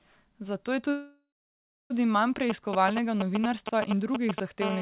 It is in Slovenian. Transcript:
Zato je tudi manj preiskovalnega novinarstva in drugih zahtevnih žanrov, kot so